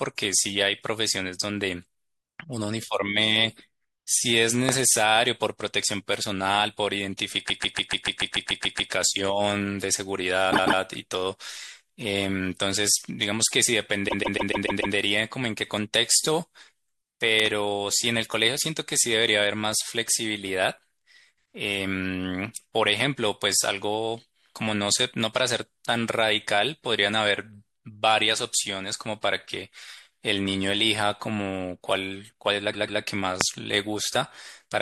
porque sí hay profesiones donde un uniforme sí es necesario por protección personal, por identificación de seguridad y todo. Em, entonces digamos que sí dependería como en qué contexto, pero sí en el colegio siento que sí debería haber más flexibilidad Em, por ejemplo, pues algo como no sé, no para ser tan radical, podrían haber varias opciones como para que el niño elija como cuál, cuál es la que más le gusta, para